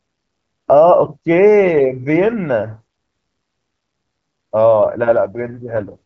آه أوكي فيينا آه لا لا بجد دي حلوة